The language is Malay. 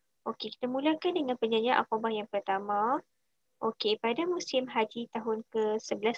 Okey, kita mulakan dengan perjanjian akobah yang pertama. Okey, pada musim haji tahun ke-11